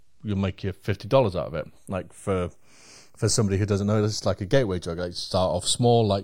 you'll make you fifty dollars out of it, like for for somebody who doesn't know, it's like a gateway drug. Like start off small, like